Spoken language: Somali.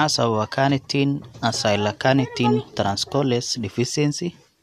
sababa carnitine acylcarnitine translocase deficiency?